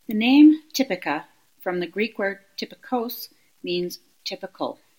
The name "typica", from the Greek word "typikos", means "typical".